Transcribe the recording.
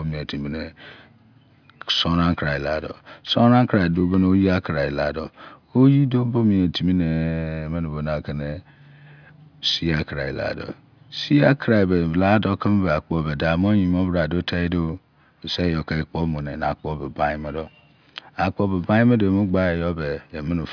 mietimi soro nakria kulo soronakria duo so mietimi bo soro nakria duo bo na ke oyilakria duo oyi duoie timi ne sii akria ladado sii akria lado keme be akpo be da mo yimo bra duo teido biseyo ke emo ena kpo be bimodo ena kpo be bin mode gbaiyi yobe emene bo